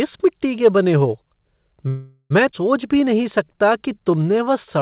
किस मिट्टी के बने हो? मैं सोच भी नहीं सकता कि तुमने वह